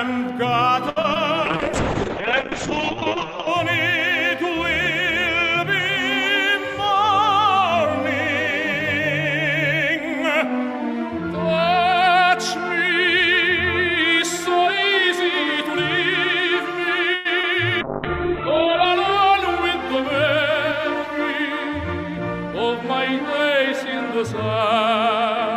dos